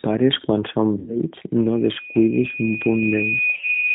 pares quan són vells, no descuidis un punt d'ells.